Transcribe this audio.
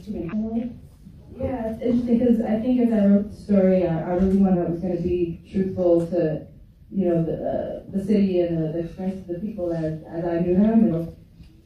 to inhabit family? Yeah, it's interesting because I think as I wrote the story, I, I really wanted that was going to be truthful to, you know, the, uh, the city and the, the experience of the people as, as I knew them. so